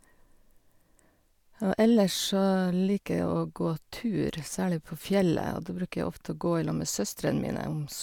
Og ellers så liker jeg å gå tur, særlig på fjellet, og da bruker jeg ofte å gå i lag med søstrene mine, om